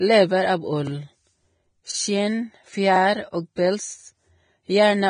lever av ull, skinn, fjær og pels, gjerne